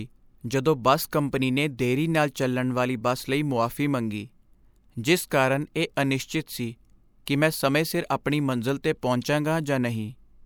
ਜਦੋਂ bus company ਨੇ ਦੇਰੀ ਨਾਲ ਚੱਲਣ ਵਾਲੀ ਬੱਸ ਲਈ ਮੁਆਫੀ ਮੰਗੀ, ਜਿਸ ਕਾਰਨ ਇਹ ਅਨਿਸ਼ਚਿਤ ਸੀ ਕਿ ਮੈਂ ਸਮੇਂ ਸਿਰ ਆਪਣੀ ਮੰਜ਼ਿਲ 'ਤੇ ਪਹੁੰਚਾਂਗਾ ਜਾਂ ਨਹੀਂ।